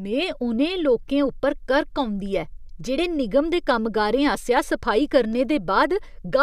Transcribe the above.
में उ'नें लोकें उप्पर करक औंदी ऐ जेह्ड़े निगम दे कम्मगारें आसेआ सफाई करने दे बाद